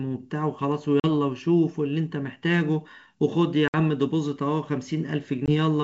وبتاع وخلاص ويلا وشوف واللي انت محتاجه وخد يا عم ديبوزيت اهو خمسين ألف جنيه يلا